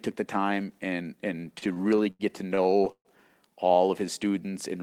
took the time and and to really get to know all of his students and